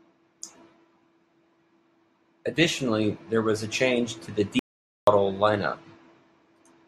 Additionally there was a change to the diesel model lineup.